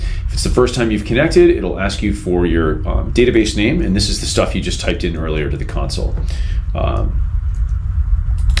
If it's the first time you've connected, it'll ask you for your um, database name, and this is the stuff you just typed in earlier to the console. Um,